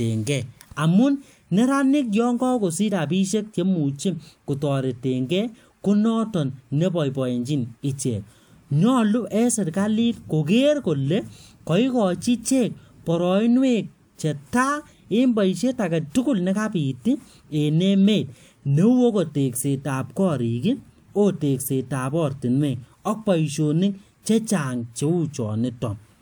Amun neranik yakan kosich rabisiek chemuchi kotoretenkey, ko notok ne boiboichin ichek. Nyolu en serikalit koker kole, kaikochi ichek boroinwek che tai, en boisiet age tugul ne kabit en emet. Neo ko tegset ap korik, ko tekset ap ortinwek, ak boisonik chechang' cheu choniton.